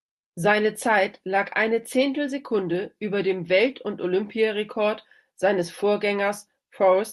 Seine Zeit lag eine Zehntelsekunde über dem Welt- und Olympiarekord seines Vorgängers Forrest